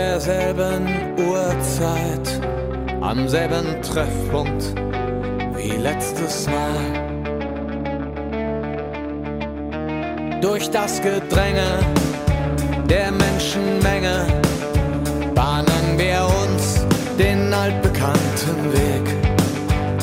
derselben Uhrzeit, am selben Treffpunkt wie letztes Mal. Durch das Gedränge der Menschenmenge bahnen wir uns den altbekannten Weg